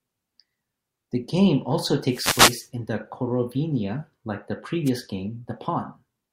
The game also takes place in Kerovnia like the previous game "The Pawn".